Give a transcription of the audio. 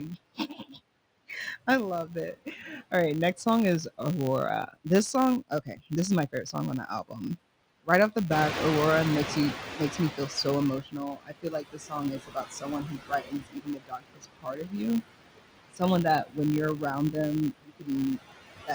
I loved it. All right, next song is Aurora. This song, okay, this is my favorite song on the album. Right off the back, Aurora makes you makes me feel so emotional. I feel like the song is about someone who brightens even the darkest part of you. Someone that when you're around them, you can that